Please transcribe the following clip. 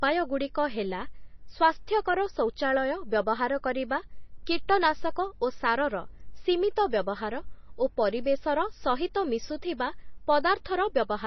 ଉପାୟଗୁଡ଼ିକ ହେଲା, ସ୍ଵାସ୍ଥ୍ୟକର ଶୌଚାଳୟ ବ୍ୟବହାର କରିବା, କୀଟନାଶକ ଓ ସାରର ସିମିତ ବ୍ୟବହାର ଓ ପରିବେଶର ସହିତ ମିଶୁଥିବା ପଦାର୍ଥର ବ୍ୟବହାର